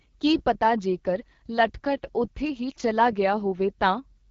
ਕੀ ਪਤਾ ਜੇਕਰ ਨਟਖਟ ਓਥੇ ਹੀ ਚੱਲਾ ਗਿਆ ਹੋਵੇ ਤਾਂ?